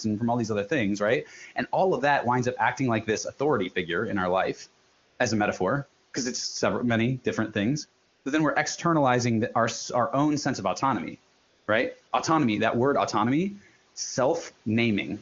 and from all these other things right and all of that winds up acting like this authority figure in our life as a metaphor because it's several many different things but then we're externalizing the, our our own sense of autonomy right autonomy that word autonomy self naming